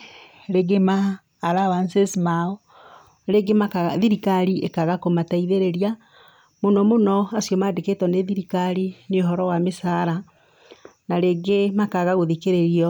rĩngĩ ma allowances mao, rĩngĩ makaga, thirikari ĩkaga kũmateithĩrĩria, mũno mũno acio mandĩkĩtwo nĩ thirikari nĩ ũhoro wa mĩcaara, na rĩngĩ makaga gũthikĩrĩrio